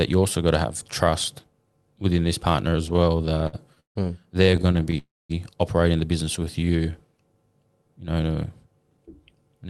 that you also got to have trust within this partner as well that mm. they're going to be operating the business with you, you know, in, a, in